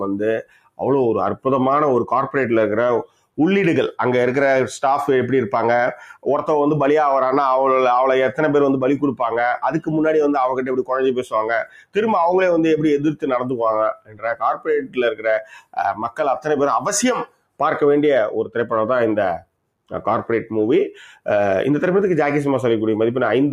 வந்து அவ்வளோ ஒரு அற்புதமான ஒரு கார்ப்பரேட்டில் இருக்கிற உள்ளீடுகள் அங்கே இருக்கிற ஸ்டாஃப் எப்படி இருப்பாங்க ஒருத்தவ வந்து பலியாகிறான்னா அவள் அவளை எத்தனை பேர் வந்து பலி கொடுப்பாங்க அதுக்கு முன்னாடி வந்து அவங்ககிட்ட எப்படி குழஞ்சி பேசுவாங்க திரும்ப அவங்களே வந்து எப்படி எதிர்த்து நடந்துக்குவாங்க என்ற கார்ப்பரேட்டில் இருக்கிற மக்கள் அத்தனை பேர் அவசியம் பார்க்க வேண்டிய ஒரு திரைப்படம் தான் இந்த கார்ப்பரேட் மூவி இந்த திரைப்படத்துக்கு ஜாக்கி சிம்மா சொல்லக்கூடிய மதிப்பெண்